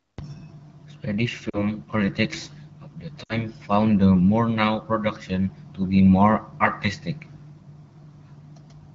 Swedish film critics of the time found the Murnau production to be more 'artistic'.